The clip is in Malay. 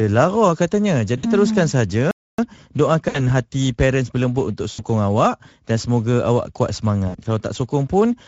lara katanya. Jadi hmm. teruskan saja, doakan hati parents berlembut untuk sokong awak dan semoga awak kuat semangat. Kalau tak sokong pun,